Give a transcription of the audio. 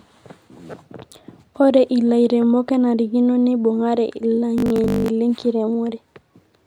ore ilairemok kenarikino neibung'are ilang'eni lenkiremore